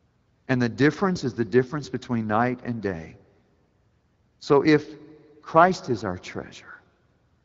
And the difference is the difference between night and day. So if Christ is our treasure,